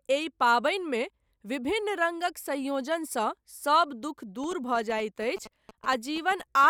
एहि पाबनिमे विभिन्न रङ्गक सँयोजनसँ सभ दुःख दूर भऽ जाइत अछि आ जीवन